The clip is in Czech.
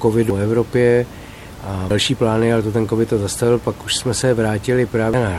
covidu, Evropě a další plány, ale to ten covid to zastavil, pak už jsme se vrátili právě